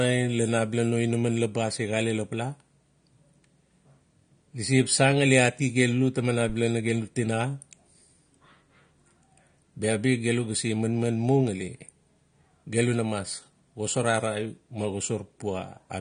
ina abala no inaman laba asi xale lapala. gi se xap san ngali ati gelu taman abala nagelu tinaxa. Bia bi gelu ga se manman mu ngali gelu na mas xosar ararai ma xosar pua